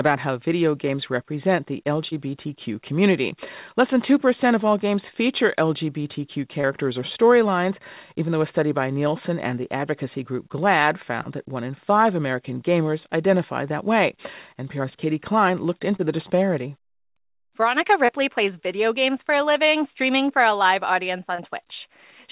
about how video games represent the LGBTQ community. Less than 2% of all games feature LGBTQ characters or storylines, even though a study by Nielsen and the advocacy group GLAAD found that one in five American gamers identify that way. NPR's Katie Klein looked into the disparity. Veronica Ripley plays video games for a living, streaming for a live audience on Twitch.